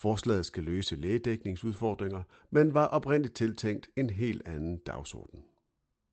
Forslaget skal løse lægedækningsudfordringer, men var oprindeligt tiltænkt en helt anden dagsorden.